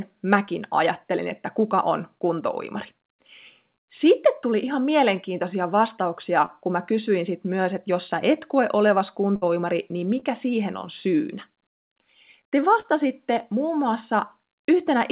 mäkin ajattelin, että kuka on kuntouimari. Sitten tuli ihan mielenkiintoisia vastauksia, kun mä kysyin sit myös, että jos sä et koe olevas kuntouimari, niin mikä siihen on syynä? Te vastasitte muun muassa yhtenä